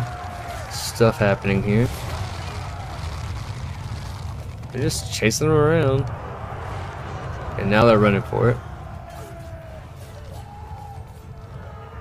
stuff happening here. They're just chasing them around, and now they're running for it.